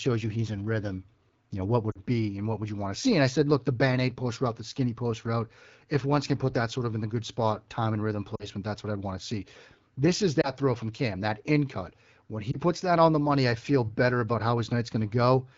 shows you he's in rhythm, you know, what would it be and what would you want to see? And I said, look, the band aid post route, the skinny post route, if Wentz can put that sort of in the good spot, time and rhythm placement, that's what I'd want to see. This is that throw from Cam, that in cut. When he puts that on the money, I feel better about how his night's going to go.